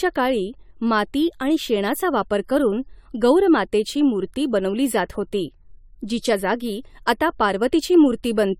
काळी माती आणि शेणाचा वापर करून गौर मातेची मूर्ती बनवली जात होती, जिच्या जागी आता पार्वतीची मूर्ती